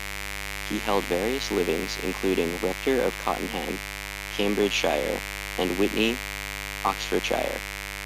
He held various livings, including rector of Cottenham, Cambridgeshire, and Witney, Oxfordshire.